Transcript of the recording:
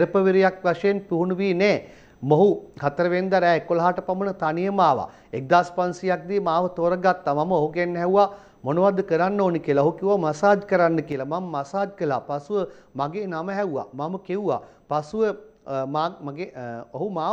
තෙරපවිරියක් වශයෙන් පුහුණු වී නෑ. මොහු හතරවෙන්ද රෑ 11ට පමණ තනියම ආවා. 1500ක් දී මාව තෝරගත්තා. මම ඔහුගෙන් ඇහුවා මොනවද කරන්න ඕනි කියලා. ඔහු කිව්වා මසාජ් කරන්න කියලා. මම මසාජ් කළා. පසුව මගේ නම හැව්වා. මම කිව්වා. පසුව මගේ ඔහු මාව